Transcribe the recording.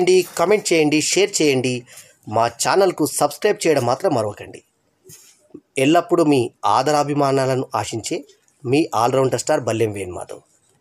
చేయండి కమెంట్ చేయండి షేర్ చేయండి మా ఛానల్కు సబ్స్క్రైబ్ చేయడం మాత్రం మరవకండి ఎల్లప్పుడూ మీ ఆదరాభిమానాలను ఆశించే మీ ఆల్రౌండర్ స్టార్ బల్లెం వేణుమాధవ్